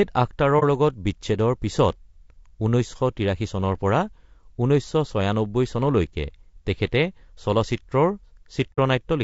আখতাৰৰ লগত বিচ্ছেদৰ পিছত ১৯৮৩ চনৰ পৰা ১৯৯৬ চনলৈকে তেখেতে চলচ্চিত্ৰৰ চিত্ৰনাট্য